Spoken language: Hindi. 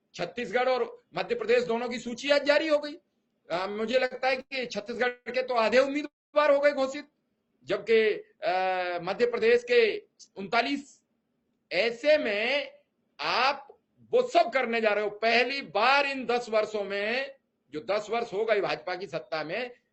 छत्तीसगढ़ और मध्य प्रदेश दोनों की सूची आज जारी हो गई आ, मुझे लगता है कि छत्तीसगढ़ के तो आधे उम्मीदवार हो गए घोषित जबकि मध्य प्रदेश के उनतालीस ऐसे में आप वो सब करने जा रहे हो पहली बार इन दस वर्षों में जो दस वर्ष हो गई भाजपा की सत्ता में